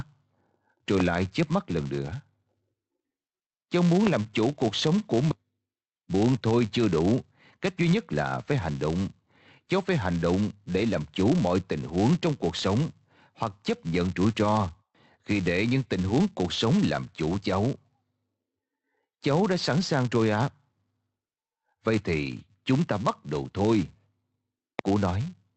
rồi lại chớp mắt lần nữa Cháu muốn làm chủ cuộc sống của mình Buồn thôi chưa đủ Cách duy nhất là phải hành động Cháu phải hành động để làm chủ mọi tình huống trong cuộc sống Hoặc chấp nhận rủi ro Khi để những tình huống cuộc sống làm chủ cháu Cháu đã sẵn sàng rồi ạ à? Vậy thì chúng ta bắt đầu thôi Cô nói